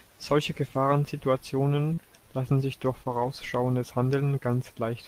Solche Gefahrensituationen lassen sich durch vorausschauendes Handeln ganz leicht